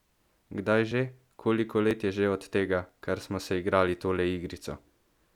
Kdaj že, koliko let je že od tega, kar smo se igrali tole igrico?